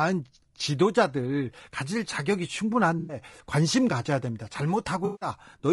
나은 지도자들 가질 자격이 충분한데 관심 가져야 됩니다. 잘못하고 있다.